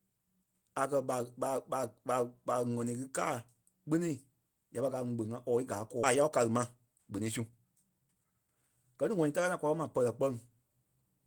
A kɛ̀ ɓa- ɓa- ɓa- ɓa- ɓa ŋ̀ɔnii ti kaa kpini ya pâi gaa ŋugbe-ŋa or í gaa kɔɔ-mɛi a yao gáli ma gbini su. Gɛ ni ŋɔni ta káa naa kwa kɛ̀ ma pɛlɛ-kpɛni